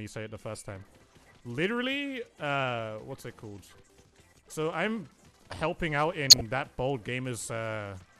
say it the first time. Literally, uh, what's it called? So I'm helping out in that bold gamers uh,